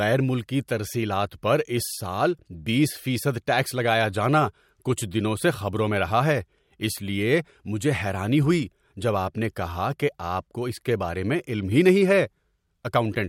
غیر ملکی ترسیلات پر اس سال بیس فیصد ٹیکس لگایا جانا کچھ دنوں سے خبروں میں رہا ہے، اس لیے مجھے حیرانی ہوئی جب آپ نے کہا کہ آپ کو اس کے بارے میں علم ہی نہیں ہے۔ (اکاؤنٹنٹ)